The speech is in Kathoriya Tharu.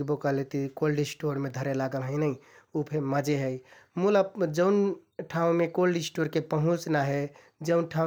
दिख्बो कहलेति कोल्ह स्टोरमे धरे लागल हैं नै । उ फे मजे है मुल अब जौन ठाउँमे कोल्ड स्टोरके पहुँच ना हे, जौन